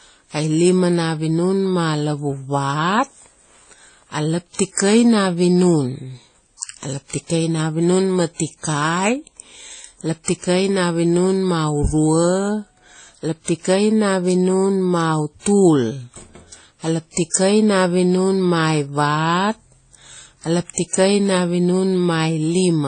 Ailima na vinun ma lavuvat, a laptikai na vinun. A laptikai na vinun ma tikai, laptikai na vinun ma urua, laptikai na vinun ma utul. A laptikai na vinun ma aivat, a laptikai na vinun ma ilima.